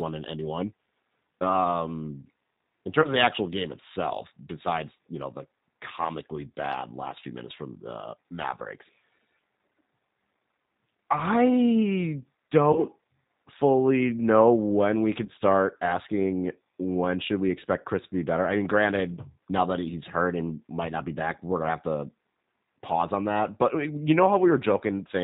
and anyone. Um, in terms actual game itself, besides you know the comically bad last few minutes from the Mavericks. I don't fully know when we can start asking when should we expect Chris to be better. I mean, granted, now that he's hurt and might not be back, we're gonna have to pause on that. But you know how we were joking